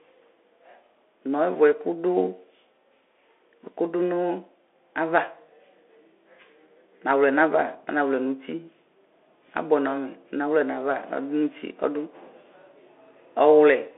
mʋ abʋɛ kʋdʋnʋ ava nawlɛ nava mɛ nawlɛ nʋti abʋɛnɔ amɛ, nawlɛ nava nawlɛ nʋti ɔdʋ ɔwlɛ